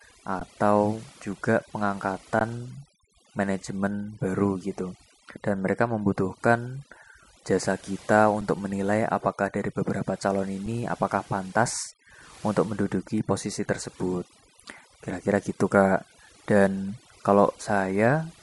atau juga pengangkatan manajemen baru gitu. Dan mereka membutuhkan jasa kita untuk menilai apakah dari beberapa calon ini apakah pantas untuk menduduki posisi tersebut. Kira-kira gitu, Kak. Dan kalau saya